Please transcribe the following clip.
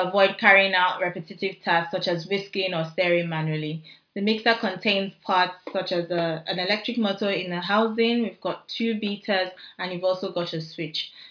avoid carrying out repetitive tasks such as whisking or stirring manually. The mixer contains parts such as a, uh, an electric motor in the housing, we've got two beaters, and you've also got a switch.